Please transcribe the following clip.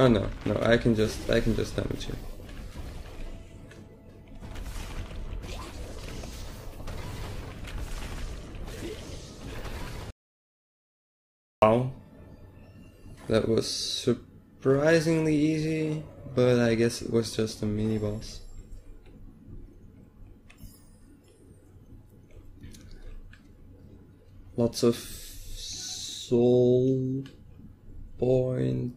Oh no, no, I can just, I can just damage you. wow. That was surprisingly easy, but I guess it was just a mini boss. Lots of soul points.